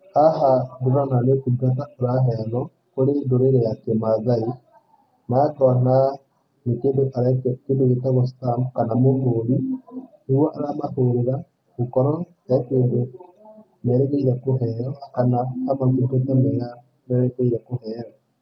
Haha ndĩrona nĩ ũtungata ũraheanũo, kũrĩ ndũrĩrĩ ya kĩmaathai. Nangona nĩ kĩndũ marekĩra kĩndũ gĩtagũo stamp kana mũhũri, nĩguo aramahũrĩra, gũkorũo he kĩndũ merĩgĩgĩire kũheo kana mega merekeire kũheo.